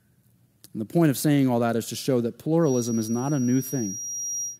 And the point of saying all that is to show that pluralism is not a new thing.